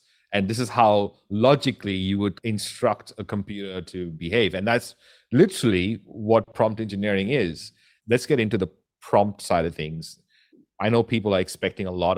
and this is how logically you would instruct a computer to behave and that's literally what prompt engineering is let's get into the prompt side of things i know people are expecting a lot